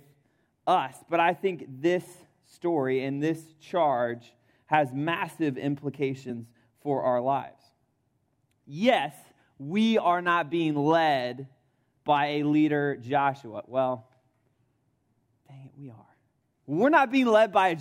us? But I think this story and this charge has massive implications for our lives. Yes, we are not being led by a leader, Joshua. Well, dang it, we are. We're not being led by a